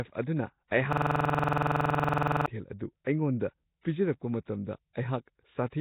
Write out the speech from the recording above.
ꯑꯗꯨꯅ ꯑꯩꯍꯥꯛꯅ ꯃꯊꯦꯜ ꯑꯗꯨ ꯑꯩꯉꯣꯟꯗ ꯄꯤꯖꯔꯛꯄ ꯃꯇꯝꯗ ꯑꯩꯍꯥꯛ ꯁꯥꯊꯤꯅ